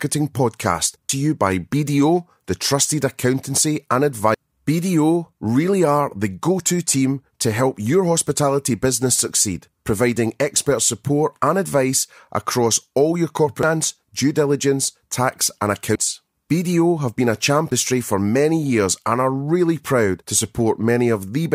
Marketing Podcast, to you by BDO, the trusted accountancy and advisory BDO really are the go to team to help your hospitality business succeed, providing expert support and advice across all your corporate finance, due diligence, tax, and accounting needs. BDO have been a champion industry for many years and are really proud to support many of the